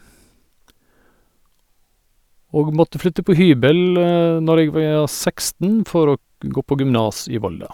Og måtte flytte på hybel når jeg var seksten for å gu gå på gymnas i Volda.